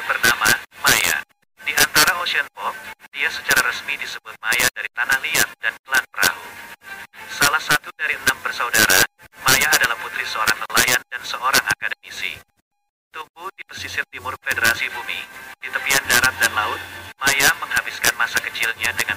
bernama Maya. Di antara Ocean Pop, dia secara resmi disebut Maya dari Tanah Liat dan Klan Perahu. Salah satu dari enam bersaudara, Maya adalah putri seorang nelayan dan seorang akademisi. Tumbuh di pesisir timur Federasi Bumi, di tepian darat dan laut, Maya menghabiskan masa kecilnya dengan